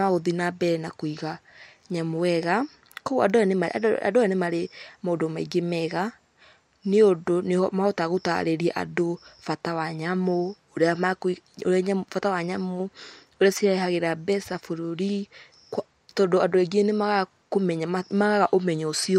magũthiĩ na mbere na kuiga nyamũ wega. Koguo andũ aya ni marĩ maũndu maingi mega, ni ũndu ni mahotaga gũtariria andũ bata wa nyamu, ũrĩa , bata wa nyamũ ũrĩa cirehagĩra mbeca bũrũri. Tondũ andũ aingi ni magaga kumenya, ni magaga ũmenyo ũcio